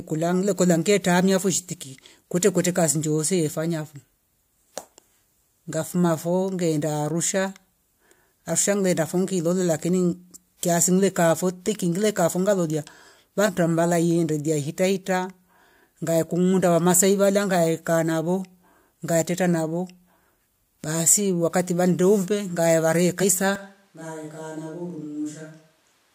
kulanglo kola nge tamia fushtiki kute kweteka sjoonze ye fanya fo ngafuma fo ngeenda arusha. Arsuah ngeenda fungi lole lakini kiasi mlole kafotii kingile kafunga lolia vamtamba lailee ndojae hitahita ngaekunda wamasai vala ngaeka navo ngaetata navo basi wakati vandoombe ngaaya vare kaisa ngae kaanavo ndungusha